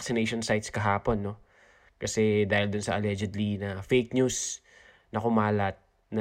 vaccination sites kahapon, no? Kasi dahil dun sa allegedly na fake news na kumalat na